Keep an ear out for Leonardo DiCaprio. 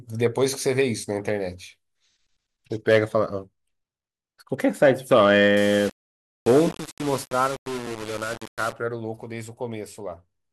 depois que você vê isso na internet. Você pega e fala. ó, Qualquer site, pessoal é pontos que mostraram que o Leonardo DiCaprio era o louco desde o começo lá.